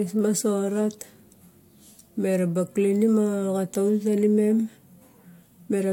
krismas so rat. Mera raba klinim a xataun tanimin, mera